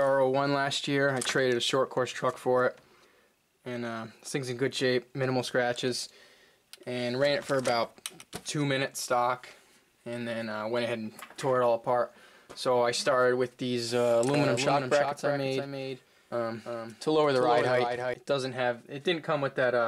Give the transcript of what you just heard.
CR01 last year. I traded a short course truck for it, and uh, this thing's in good shape, minimal scratches, and ran it for about two minutes stock, and then uh, went ahead and tore it all apart. So I started with these uh, aluminum shock brackets I made um, to lower the ride height. It doesn't have, it didn't come with that uh,